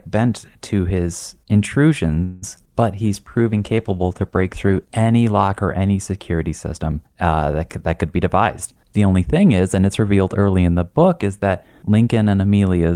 bent to his intrusions, but he's proving capable to break through any lock or any security system uh, that, could, that could be devised. The only thing is, and it's revealed early in the book, is that Lincoln and Amelia's